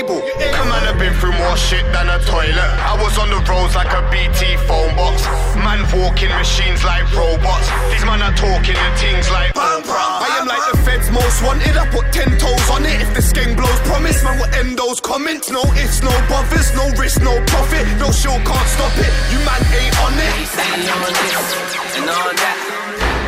able. Come on, I've been through more shit than a toilet. I was on the roads like a BT phone box. Man walking machines like robots. These man are talking and things like. Bam! comments, no it's no bothers, no risk, no profit, no show, can't stop it. You man ain't on it. on this and on that,